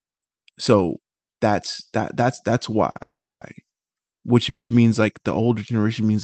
So that's that that's that's why which means like the older generation means